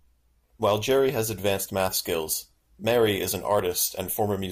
While Jerry has advanced math skills, Mary is an artist and former